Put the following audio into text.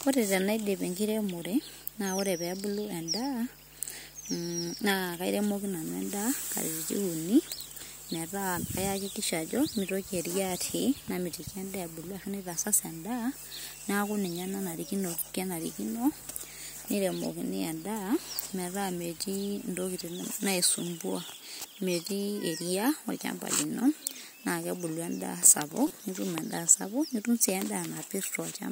ore tenaidip enkiremore na ore pebulu enda mm na kairemoki nanu endaa katitin uni, meeta kayakikisha ajo mitoki eria atii namitiki endaa ebulu ashu naitasas endaa, niaku ninye nanarikino, kenarikino niremokini endaa meeta metii intokitin naisumbua metii eria olchamba lino, na kebulu endaa sapuk, nitum endaa sapuk nitum si endaa napir tolchamba